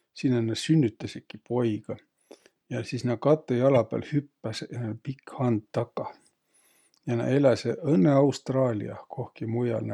Sinnäq nä sünnütäseki poigõ. Ja sis nä katõ jala pääl hüppäseq ja näil um pikk hand takah. Ja nä eläseq õnnõ Austraaliah, kohki muial